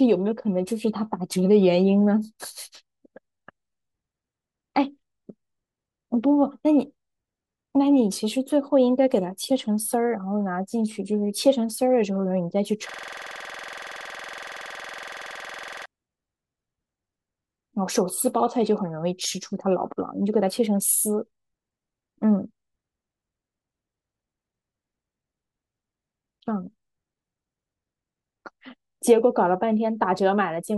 有没有可能就是它打折的原因呢？哎，不不，那你那你其实最后应该给它切成丝儿，然后拿进去，就是切成丝儿了之后，然后你再去炒，然后手撕包菜就很容易吃出它老不老，你就给它切成丝，嗯，嗯，结果搞了半天打折买了，进